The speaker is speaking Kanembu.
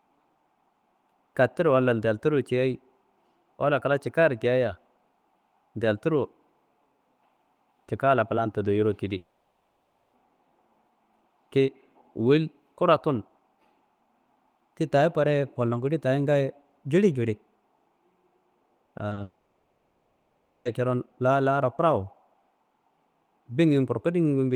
gatiro walla ndelturu cayiyi, walla kla cikayero jayiya ndelturu cikala klan totoyiru tidi woli, kura tunu. Ti taye ti taye koreye Ngollongulitaye ti ta jilijili. coron lalaro kurawo, bingu n, kurkudingu n